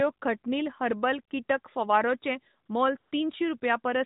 खटनील herbal कीटक फवारो चें मोल तिनशीं रुपयां परस